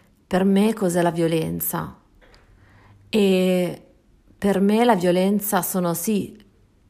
Per me cos'è la violenza? E per me la violenza sono sì,